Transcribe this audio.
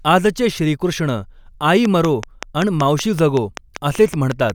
आजचे श्रीकृष्ण आई मरो अन् मावशी जगो असेच म्हणतात.